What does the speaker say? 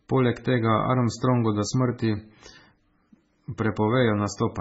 Poleg tega Armstrongu do smrti prepovejo nastopanje.